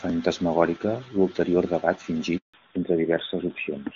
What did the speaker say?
fantasmagoria l'ulterior debat fingit entre diverses opcions.